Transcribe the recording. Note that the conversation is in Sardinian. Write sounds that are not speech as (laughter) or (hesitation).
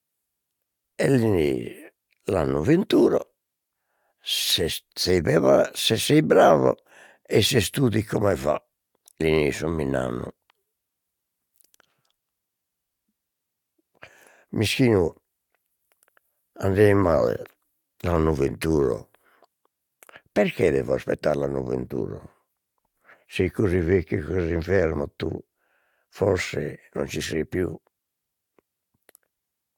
e li (hesitation) l'anno venturo se (unintelligible) se sei bravo e se studi come va, li neit su minnannu, mischinu andeit male, l'anno venturo perché devo aspettare l'anno venturo, sei così vecchio e così infermo tu forse non ci sei più,